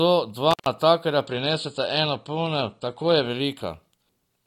dva natakarja prineseta eno ponev, tako je velika.